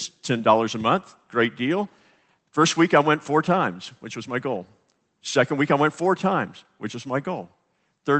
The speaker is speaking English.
$10 a month, great deal. First week, I went four times, which was my goal. Second week, I went four times, which was my goal. Third